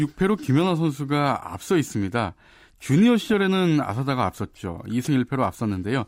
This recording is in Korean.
6패로 김연아 선수가 앞서 있습니다. 주니어 시절에는 아사다가 앞섰죠. 2승 1패로 앞섰는데요.